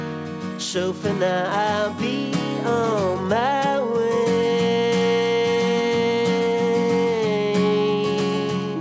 So for now, I'll be on.